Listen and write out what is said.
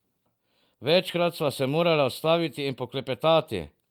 Večkrat sva se morala ustaviti in poklepetati.